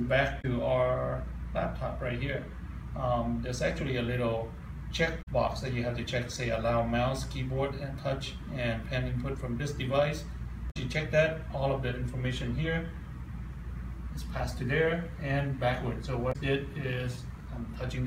back to our laptop right here. Um, there's actually a little check box that you have to check say allow mouse keyboard and touch and pen input from this device you check that all of the information here is passed to there and backward so what did is I'm touching